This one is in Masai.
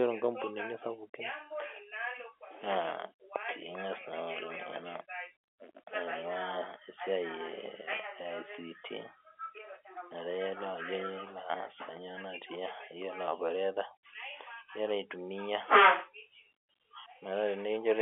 mikigero nkampunini sapukin naa eng'as nalo alo ena siai IT metaa eyiolo Ajo kainyio metaa eyiolo aitumia metaa ore pee kinjorii